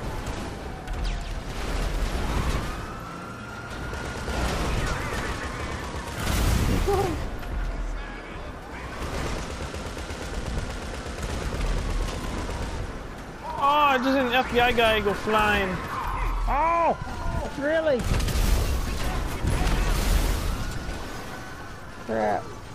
Oh, just an FBI guy go flying. Oh, really? Crap.